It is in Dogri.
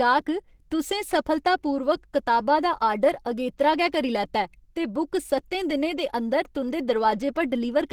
गाह्क! तुसें सफलतापूर्वक कताबा दा आर्डर अगेतरा गै करी लैता ऐ ते बुक स'त्तें दिनें दे अंदर तुं'दे दरोआजे पर डलीवर